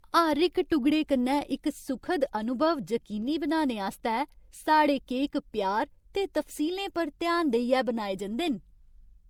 हर इक टुगड़े कन्नै इक सुखद अनुभव जकीनी बनाने आस्तै साढ़े केक प्यार ते तफसीलें पर ध्यान देइयै बनाए जंदे न।